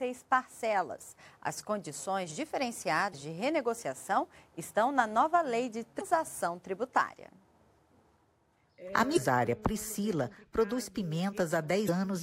parcelas. As condições diferenciadas de renegociação estão na nova lei de transação tributária. A microempresária Priscila produz pimentas há 10 anos